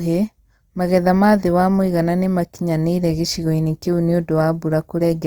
nguhĩ, magetha ma thĩ wa mũigana nĩmakinyanĩire gĩcigo-inĩ kĩu nĩũndũ wa mbura kũrengeka